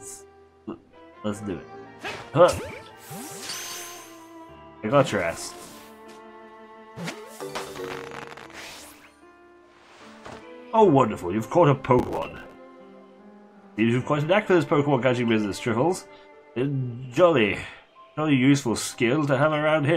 let's let's do it. Huh. I got your ass. Oh wonderful, you've caught a Pokemon. Seems you've quite a knack for this Pokemon catching business, Trifles. Jolly. Another useful skill to have around